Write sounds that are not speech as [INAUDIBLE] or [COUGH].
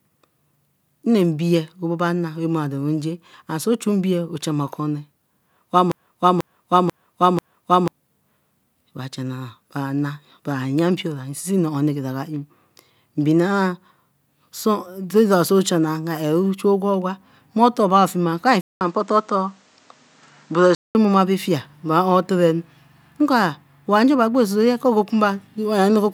nnebia obabana ra mo adenu nje, and so chu mbia o chama okonne amor obari aya mpiora rin sin no own nnegeta, binae [UNINTELLIGIBLE] ko torba kra weeh opoto otor but osoe momo aberafie owanjo a gbo osoeye, okinba, okib=nba